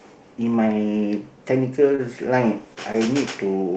in my technical line I need to